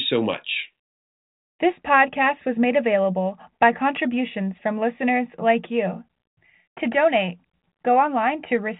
so much. This podcast was made available by contributions from listeners like you. To donate, go online to